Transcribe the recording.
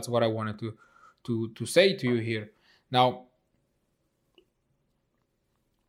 what i wanted to to to say to you here now